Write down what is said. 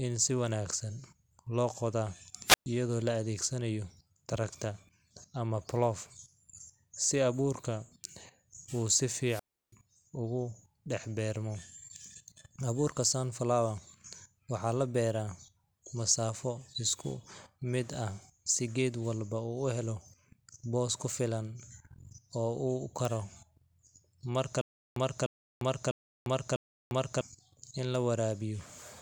in si wanagsan lo qodha iyadha oo la adhegsanayo tractor plough si aburka u si uga dax aburmo, aburka sunflower waxaa labera masafo isku miid ah si geedka u helo bos ku filan oo u ukaro, marka in la warabiyo biyaha